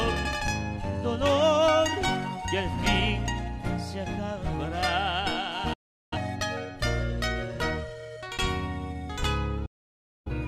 dolor, y al fin se acabará.